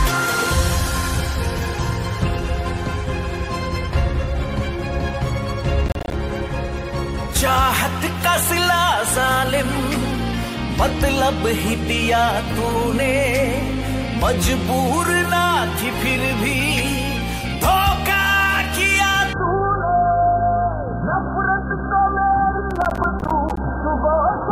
फैसला जालिम मतलब ही दिया तूने मजबूर ना थी फिर भी धोखा किया तूने नफरत को मेरी अब तू सुबह